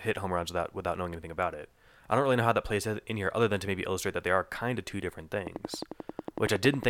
hit home runs without without knowing anything about it. I don't really know how that plays in here, other than to maybe illustrate that they are kind of two different things, which I didn't think